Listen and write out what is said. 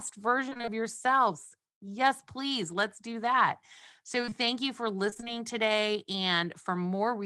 version of yourselves. Yes, please. Let's do that. So, thank you for listening today and for more